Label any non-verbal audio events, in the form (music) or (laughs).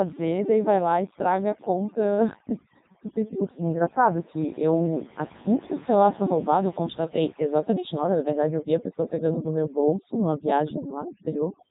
fazer, daí vai lá, estraga a conta (laughs) do Facebook. Engraçado que eu, assim que o celular foi roubado, eu constatei exatamente na hora, na verdade, eu vi a pessoa pegando do meu bolso numa viagem lá no exterior.